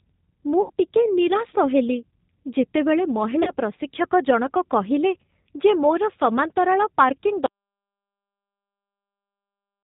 ମୁଁ ଟିକେ ନିରାଶ ହେଲି, ଯେତେବେଳେ ମହିଳା ପ୍ରଶିକ୍ଷକ ଜଣକ କହିଲେ ଯେ ମୋର ସମାନ୍ତରାଳ ପାର୍କିଂ